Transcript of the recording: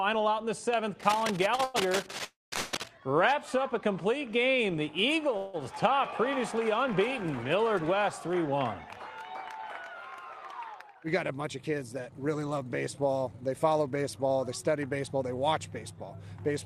Final out in the seventh, Colin Gallagher wraps up a complete game. The Eagles top previously unbeaten Millard West 3-1. We got a bunch of kids that really love baseball. They follow baseball, they study baseball, they watch baseball. Baseball